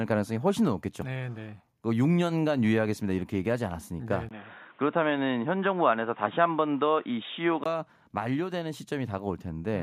가능성이 훨씬 더 높겠죠. 네, 네. 6년간 유예하겠습니다. 이렇게 얘기하지 않았으니까. 네네. 그렇다면은 현 정부 안에서 다시 한 번 더 이 시효가 e 만료되는 시점이 다가올 텐데